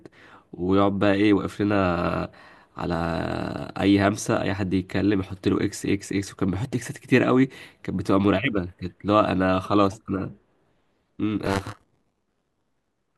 ويقعد بقى ايه واقف لنا على اي همسة اي حد يتكلم يحط له اكس اكس اكس وكان بيحط اكسات كتير قوي كانت بتبقى مرعبة كانت لا انا خلاص انا مم، انا